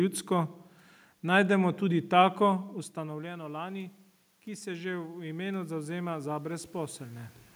ljudsko, najdemo tudi tako, ustanovljeno lani, ki se že v imenu zavzema za brezposelne.